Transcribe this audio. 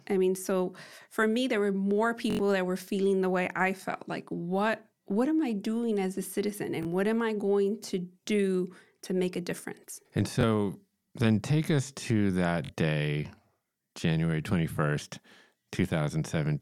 I mean, so for me, there were more people that were feeling the way I felt like, what? What am I doing as a citizen and what am I going to do to make a difference? And so then take us to that day, January 21st, 2017.